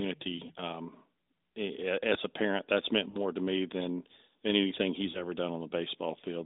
community. Um, as a parent, that's meant more to me than than anything he's ever done on the baseball field